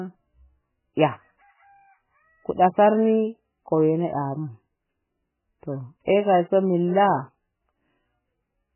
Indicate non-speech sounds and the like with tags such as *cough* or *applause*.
kya *noise* kuɗa sarni ko wana kya abu to e kai so milla